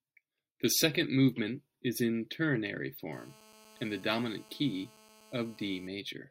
The second movement is in ternary form and the dominant key of D major.